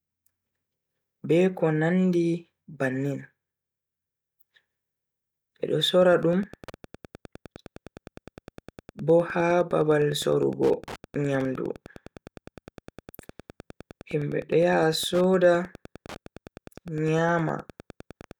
be ko nandi bannin. Be do sora dum bo ha babal sorugo nyamdu himbe do yaha soda nyama